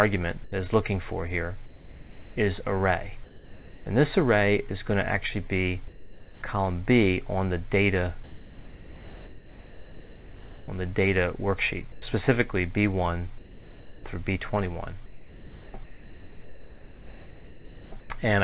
argument that is looking for here is array. And this array is going to actually be column B on the data on the data worksheet, specifically B1 through B21. And